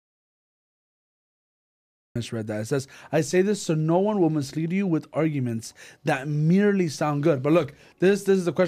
misread that. It says, I say this so no one will mislead you with arguments that merely sound good. But look, this this is the question: